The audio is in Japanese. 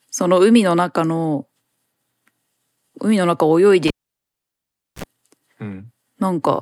その海の中の海の中泳いでうん、なんか